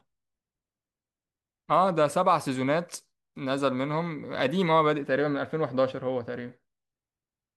آه، ده سبع سيزونات نزل منهم قديم هو بادئ تقريبا من 2011 هو تقريبا